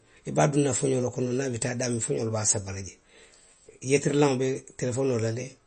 i be a duŋna foňoo le kono, niŋ a bi taa daamiŋ, foňoo le be a sanba la jee. yeetirilaŋo be telefonoo la le,